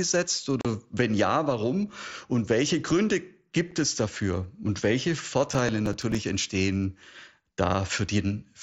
eingesetzt oder wenn ja, warum? Und welche Gründe gibt es dafür? Und welche Vorteile natürlich entstehen da für den, für